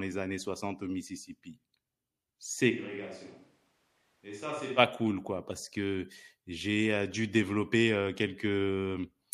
les années 60 au Mississippi. Ségrégation. Et ça, c'est pas cool, quoi, parce que j'ai euh, dû développer euh, quelques,